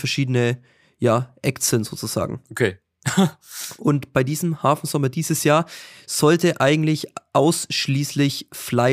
verschiedene ja, Acts sind sozusagen. Okay. und bei diesem Hafensommer dieses Jahr sollte eigentlich ausschließlich